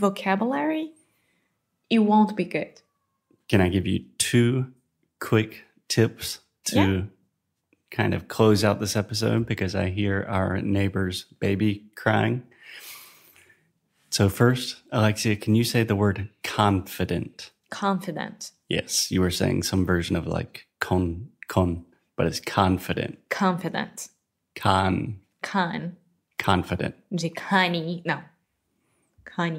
vocabulary, it won't be good. Can I give you two quick tips to yeah. kind of close out this episode because I hear our neighbor's baby crying. So, first, Alexia, can you say the word confident? Confident. Yes, you were saying some version of like con, con, but it's confident. Confident. Con. Con. Confident. Kanye. No. Kanye.